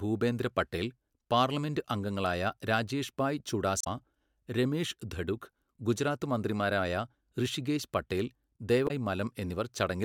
Bhupendra Patel, parliament അംഗങ്ങളായ രാജേഷ്ഭായ് ചുഡാസമ, രമേഷ് ധഡുക്, ഗുജറാത്ത് മന്ത്രിമാരായ ഋഷികേശ് പട്ടേൽ, ദേവഭായ് മലം എന്നിവർ ചടങ്ങിൽ